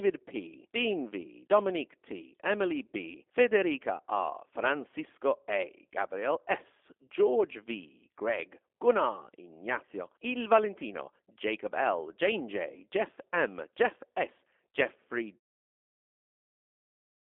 David P., Dean V., Dominique T., Emily B., Federica R., Francisco A., Gabriel S., George V., Greg, Gunnar, Ignazio, Il Valentino, Jacob L., Jane J., Jeff M., Jeff S., Jeffrey W., Jesse and Shari,